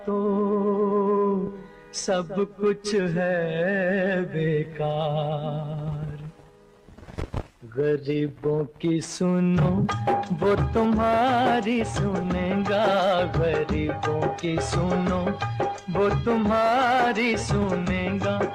तो सब कुछ है बेकार गरीबों की सुनो वो तुम्हारी सुनेगा गरीबों की सुनो वो तुम्हारी सुनेगा